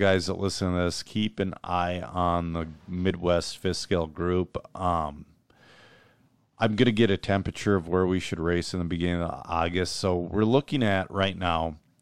guys that listen to this, keep an eye on the Midwest fifth scale group. Um, I'm going to get a temperature of where we should race in the beginning of August. So we're looking at right now,